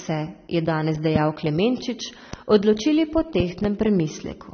se, je danes dejal Klemenčič, odločili po tehtnem premisleku.